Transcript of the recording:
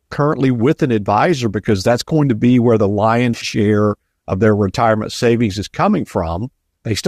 currently with an advisor because that's going to be where the lion's share of their retirement savings is coming from. They still